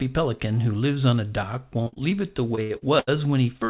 pelican who lives on a dock won't leave it the way it was when he